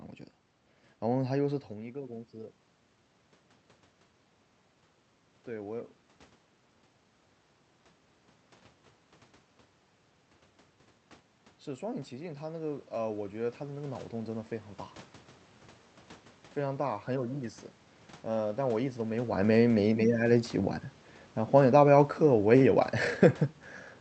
我觉得。然后它又是同一个公司，对我是《双影奇境》，它那个呃，我觉得它的那个脑洞真的非常大，非常大，很有意思。呃，但我一直都没玩，没没没来得及玩。啊，《荒野大镖客》我也玩，